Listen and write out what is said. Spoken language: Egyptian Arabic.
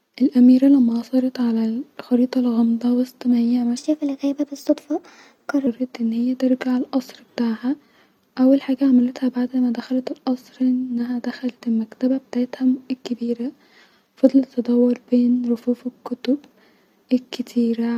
الاميره لما عثرت-علي الخريطه الغامضه وسط ما هي ماشيه في الغابه-بالصدفه-ققرت ان هي ترجع القصر بتاعها-اول حاجه عملتها بعد ما دخلت القصر -انها- دخلت المكتبه بتاعتها الكبيره-وفضلت تدور بين رفوف الكتب-الكتيره